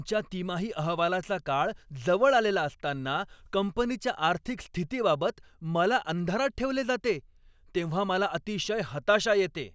आमच्या तिमाही अहवालाचा काळ जवळ आलेला असतांना कंपनीच्या आर्थिक स्थितीबाबत मला अंधारात ठेवले जाते तेव्हा मला अतिशय हताशा येते.